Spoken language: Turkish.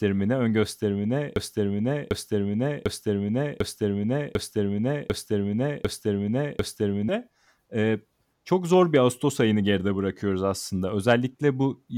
gösterimine, ön gösterimine öncelikle. E, çok zor bir Ağustos ayını geride bırakıyoruz aslında. Özellikle bu